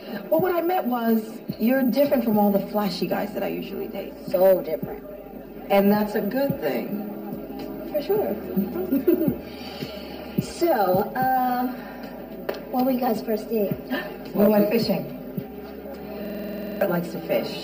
Well, what I meant was you're different from all the flashy guys that I usually date. So different. And that's a good thing. For sure. so, uh, what were you guys first date? We went fishing. Garrett likes to fish.